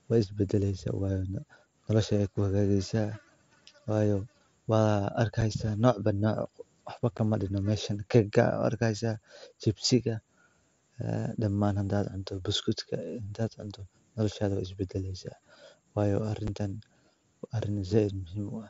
waxayna si toos ah u saameysaa caafimaadka, tamarta iyo nolosha maalinlaha ah. Cuntadu waxay ka kooban tahay qaybaha nafaqo ee kala duwan sida borotiinka, karbohaydraytyada, dufanka, fiitamiinada iyo macdanta, kuwaas oo jirka ka caawiya koritaanka, ilaalinta caafimaadka iyo shaqeynta xubnaha kala duwan. Waxaa jira cuntooyin kala duwan sida hilibka, kalluunka, khudaarta, miraha, caanaha iyo dalagyada sida bariiska iyo galleyda oo